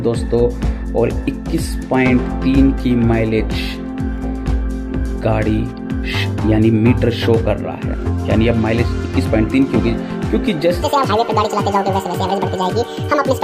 दोस्तों और 21.3 की माइलेज गाड़ी यानी मीटर शो कर रहा है यानी अब माइलेज 21.3 क्योंकि क्योंकि जैसे जैसे आप हाईवे पर गाड़ी चलाते जाओगे वैसे वैसे एवरेज बढ़ती जाएगी हम अपने स्टॉप